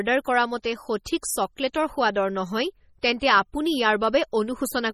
order কৰামতে সঠিক চকলেটৰ সোৱাদৰ নহয়, তেন্তে আপুনি ইয়াৰ বাবে অনুশোচনা